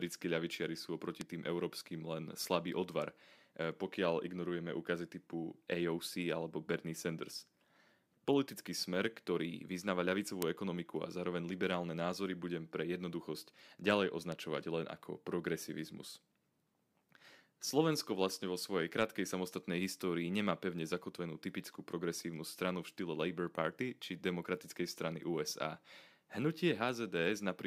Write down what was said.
americkí ľavičiari sú oproti tým európskym len slabý odvar, e, pokiaľ ignorujeme ukazy typu AOC alebo Bernie Sanders. Politický smer, ktorý vyznáva ľavicovú ekonomiku a zároveň liberálne názory, budem pre jednoduchosť ďalej označovať len ako progresivizmus. Slovensko vlastne vo svojej krátkej samostatnej histórii nemá pevne zakotvenú typickú progresívnu stranu v štýle Labour Party či demokratickej strany USA. Hnutie HZDS